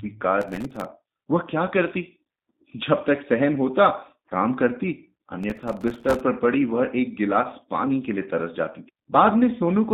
स्वीकार नहीं था वह क्या करती जब तक सहन होता काम करती अन्यथा बिस्तर पर पड़ी वह एक गिलास पानी के लिए तरस जाती थी बाद में सोनू को